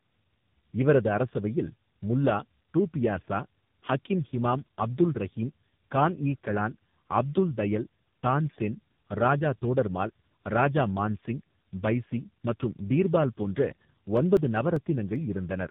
இவரது அரசரவையில் முல்லா டூ பியாசா ஹகின் ஹிமாம் அப்துல் ரஹிம் கான் இ களான் அப்துல் தயல் தான்சென் ராஜா தோடர்மால் ராஜா மான்சிங் பைசி மற்றும் பீர்பால் போன்ற ஒன்பது நவரத்தினங்கள் இருந்தனர்.